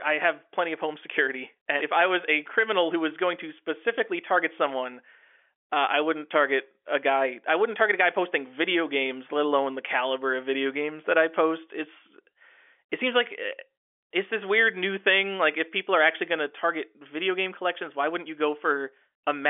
I have plenty of home security. And if I was a criminal who was going to specifically target someone, uh, I wouldn't target a guy. I wouldn't target a guy posting video games, let alone the caliber of video games that I post. It's it seems like eh, it's this weird new thing. Like if people are actually going to target video game collections, why wouldn't you go for a